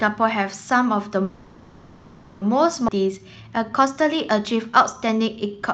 Singapore have some of the most facilities and consistently achieve outstanding